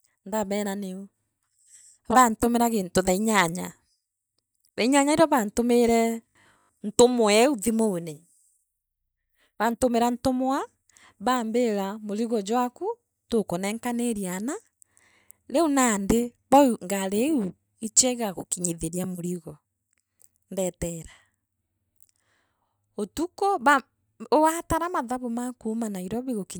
ndabeera niu. Baantumira gintu thainyanya. thainyanya irio baantumire ntumwa eu thimune, baantumira ntumwa baambira murigo jwaku tukaneenkaniria ana riu nandi bau ngari iu ichio igagukinyithiria murigo ndeetera. Utuku baa waatara mathabu maa kuma Nairobi gukiryaa